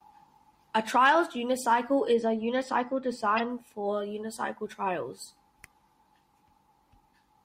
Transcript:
A "trials unicycle" is a unicycle designed for unicycle trials.